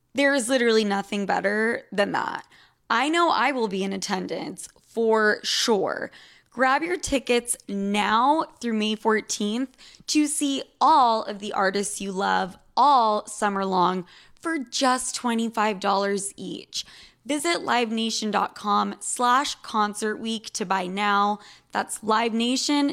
There is literally nothing better than that. I know I will be in attendance for sure. Grab your tickets now through May 14th to see all of the artists you love all summer long for just $25 each. Visit livenation.com slash concert week to buy now. That's livenation.com